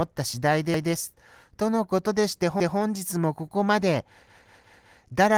った次第です。とのことでして本日もここまで、だら